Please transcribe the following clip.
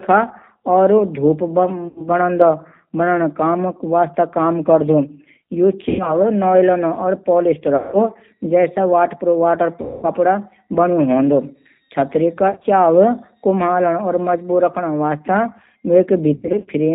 (बारिश) और धूप बणद करन वास्ता काम करद। यो नायलॉन या पॉलिएस्टर जैंसा वॉटरप्रूफ कपड़ा को बण्यू होलू। छतरी का च्याल कुम्हालन और मजबूत रखण वास्ता भीतर फ्रेम